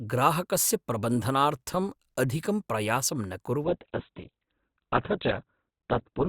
ग्राहकस्य प्रबन्धनार्थम् अधिकं प्रयासं न कुर्वद् अस्ति, अथ च तत्